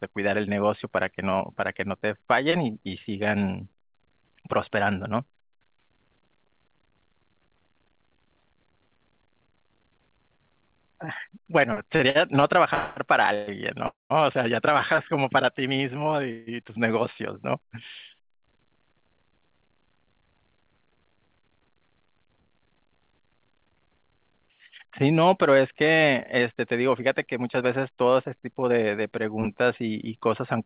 de cuidar el negocio para que no, para que no te fallen y, y sigan prosperando, ¿no? Bueno, sería no trabajar para alguien, ¿no? O sea, ya trabajas como para ti mismo y tus negocios, ¿no? Sí, no, pero es que, este, te digo, fíjate que muchas veces todo ese tipo de, de preguntas y, y cosas, aunque